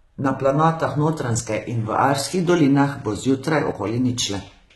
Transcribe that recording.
Na planotah Notranjske in v alpskih dolinah bo zjutraj okoli ničle.